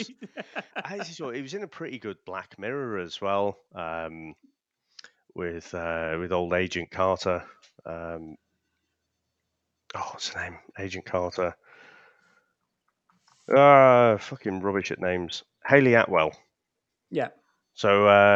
I he was in a pretty good Black Mirror as well, um, with uh, with old Agent Carter. Um, oh, what's the name? Agent Carter. Ah, fucking rubbish at names. Hayley Atwell. Yeah. So uh,